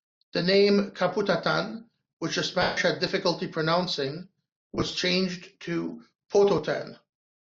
The name "Kaputatan", which the Spanish have difficulty pronouncing, was changed to "Pototan".